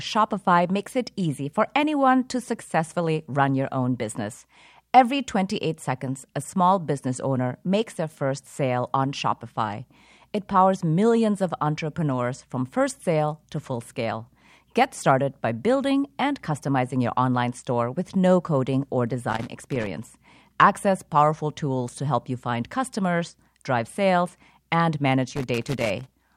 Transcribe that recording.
Shopify makes it easy for anyone to successfully run your own business. Every 28 seconds, a small business owner makes their first sale on Shopify. It powers millions of entrepreneurs from first sale to full scale. Get started by building and customizing your online store with no coding or design experience. Access powerful tools to help you find customers, drive sales, and manage your day to day.